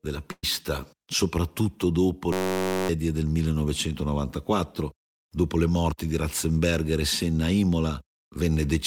della pista, soprattutto dopo tragedie del 1994, dopo le morti di Ratzenberger e Senna Imola, venne